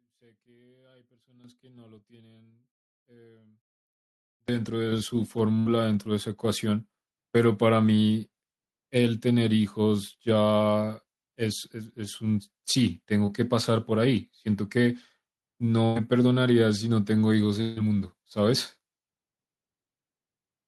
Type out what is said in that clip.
sé que hay personas que no lo tienen eh, dentro de su fórmula, dentro de esa ecuación, pero para mí el tener hijos ya es, es, es un sí, tengo que pasar por ahí. Siento que no me perdonaría si no tengo hijos en el mundo, ¿sabes?